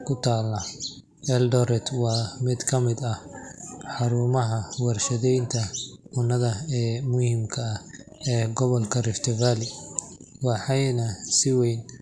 ku taalla Eldoret waa mid ka mid ah xarumaha warshadeynta cunnada ee muhiimka ah ee gobolka Rift Valley, waxayna si weyn